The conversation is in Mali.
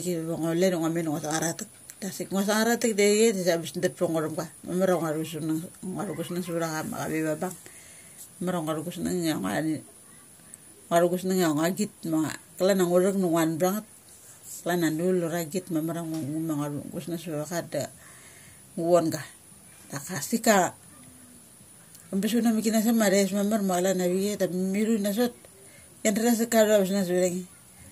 chai diva chule da ngua met da ngua sangar atha tek. Dasik ngua sangar atha tek avi chai da sik ambes dat ptha ngo thum ga. Mamar a ngua thu sa, nung, gu snung savtha cha machave va bung. Mamar a ngua thu gus nungia mama ia mama ia nguait ngua thu gus nungia agitma klan a ngu thek da nguan btha ngeth klan a dul ura git ma ngu ma ngua thu gus nung na sot acha da ngu von ga. Daka sika ambes una mik kana sa chama thais mamar ma chalan avichai da mithu na sot, ngia dram ia cha thaves nung savtha nge.